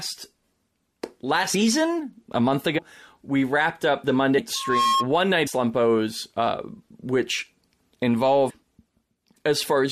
last season, a month ago, we wrapped up the Monday night stream one night Slumpo's, uh, which involved, as far as